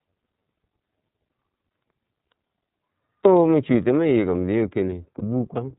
wo mi chwitii mi yikomti nyo keneu kobukan